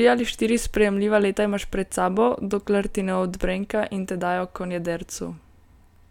ali štiri sprejemljiva leta imaš pred sabo, dokler ti ne odbrenka in te dajo konjedercu.